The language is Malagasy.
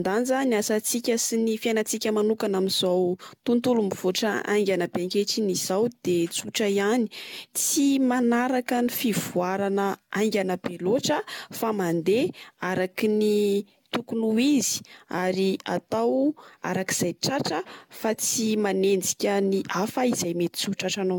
ny asantsika sy ny fiainantsika manokana amin'izao tontolo mivoatra aingana be ankehitriny izao de tsotra ihany: tsy manaraka ny fivoarana haingana be loatra. Fa mandeha araky ny tokony ho izy, ary atao araka izay tratra fa tsy manenjika ny hafa izay mety tsy ho tratranao